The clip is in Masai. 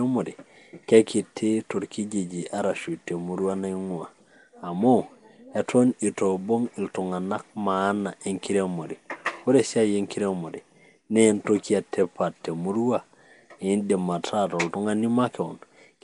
enkiremore keikiti torkijiji arasu temurua nang'uaa amu eton eitu ibung' iltung'ana maana enkiremore. Ore esiai enkiremore naa entoki etipat temurua, niindim ataa toltung'ani makewon.